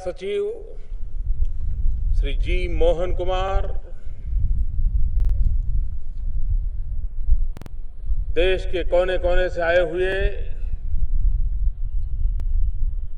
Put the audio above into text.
सचिव श्री जी मोहन कुमार देश के कोने कोने से आए हुए